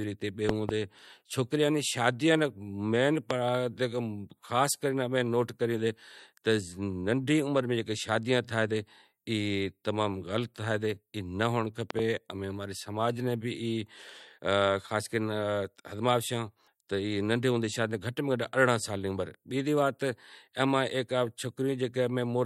ہیکے بیزے نی صلاح سولی تے ہلشے اے بیزو بھی ایوا پرابلم تھئسیں کہ خودکشیوں کری راشیں جاں کو سوکری ایوی ہوشے مطلب آخر بیزاں بھیڑی زاتی بھی راہسے تو ای اماں ری قوم ماں ہندو سماج ماں بدہاں رو مسئلا سے۔ کہ سوکری بیزاں بھیگی بھاگی زائے چمکہ دھرم نی جانڑ ناں ہمیں موہرتی